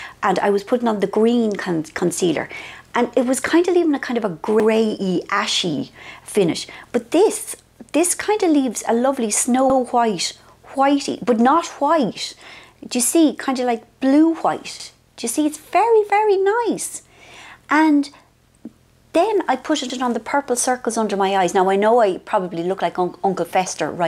and I was putting on the green con concealer, and it was kind of leaving a kind of a greyy, ashy finish. But this, this kind of leaves a lovely snow white, whitey, but not white. Do you see? Kind of like blue white. Do you see? It's very, very nice. And then I put it on the purple circles under my eyes. Now I know I probably look like un Uncle Fester right